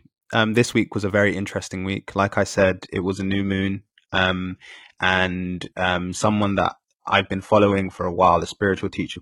um, this week was a very interesting week. Like I said, it was a new moon, um, and um, someone that I've been following for a while, a spiritual teacher